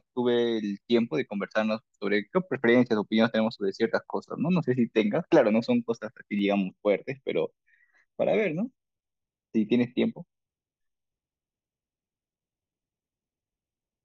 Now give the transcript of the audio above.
tuve el tiempo de conversarnos sobre qué preferencias, opiniones tenemos sobre ciertas cosas, ¿no? No sé si tengas, claro, no son cosas así, digamos, fuertes, pero para ver, ¿no? Si tienes tiempo,